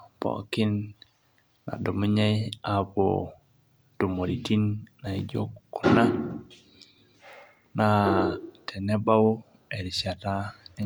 pookin nadumunyei apuo ntumoritin naijo kuna na tenebau erishata